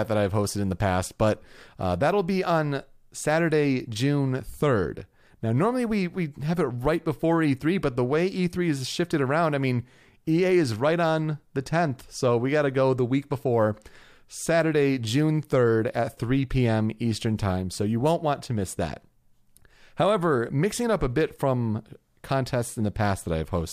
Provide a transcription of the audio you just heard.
that I've hosted in the past, but uh, that'll be on Saturday, June 3rd. Now, normally we, we have it right before E3, but the way E3 is shifted around, I mean, EA is right on the 10th, so we got to go the week before, Saturday, June 3rd at 3 p.m. Eastern Time, so you won't want to miss that. However, mixing up a bit from contests in the past that I've hosted,